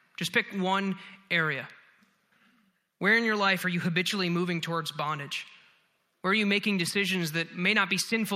Just pick one area. Where in your life are you habitually moving towards bondage? Where are you making decisions that may not be sinful